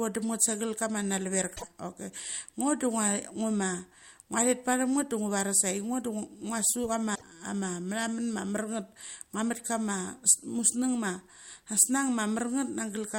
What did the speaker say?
vondem nget sagel kama naruverka. Ngo da ngu ma ngia thet pachim nget da ungiares jngo da ngia su chai ma methen ma mar nget ngia met kama methamen mamar nget ngia met musung ma seng mamar nget ngle